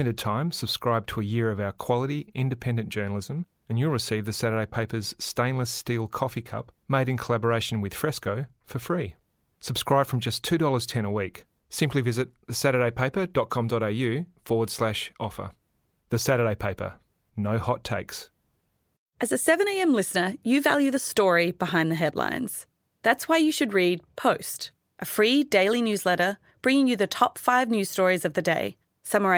limited time, subscribe to a year of our quality, independent journalism, and you'll receive the Saturday paper's stainless steel coffee cup made in collaboration with Fresco for free. Subscribe from just $2.10 a week. Simply visit thesaturdaypaper.com.au forward slash offer. The Saturday Paper. No hot takes. As a 7am listener, you value the story behind the headlines. That's why you should read Post, a free daily newsletter bringing you the top five news stories of the day – summarising